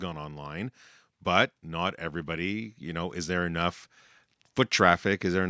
gone online but not everybody, you know, is there enough foot traffic is there